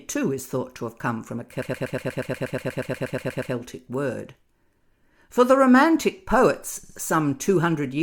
too is thought to have come from a Celtic word. For the Romantic poets some 200